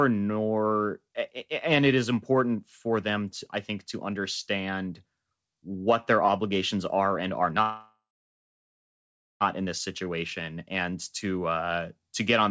nor, and it is important for them to, I think, to understand what their obligations are and are not in this situation, and to uh, to get on